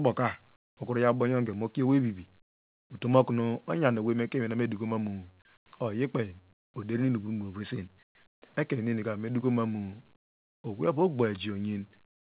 boka okru yaw ubongonge mokie owey vivi utomokunu enyan oweiny mu ekwe ngweyna meduko manu oyikpey oderin inunvru invroininro ovresen ekeiny nenika medi kamanu owey ovu ogbo ehi onyen